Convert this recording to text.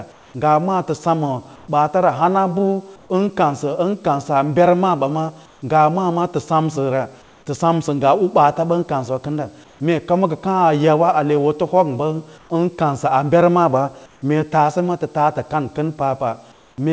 ngawa ma tə sem ma ɓaatara hanabə u ən kanse u an kanse barmaa ɓa maa ngawa maa tə semsəra tə semsə ngaa u ɓaata ɓan kansəwa kənda mee kama ka kaã a yawa ətə ho ɓaa ɓən kansa a bermaa ɓa mee tse ma tə taa tə kan kən papa, mee